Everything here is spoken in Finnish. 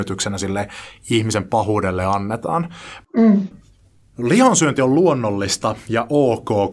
myönnytyksenä sille ihmisen pahuudelle annetaan. Mm. Lihansyönti on luonnollista ja ok,